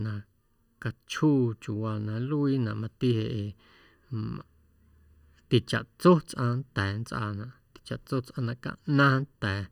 na cachjuu chiuuwaa na nluiinaꞌ mati jeꞌ ee tichaꞌtso tsꞌaⁿ nnda̱a̱ nntsꞌaanaꞌ tichaꞌtso tsꞌaⁿ na caꞌnaⁿ nnda̱a̱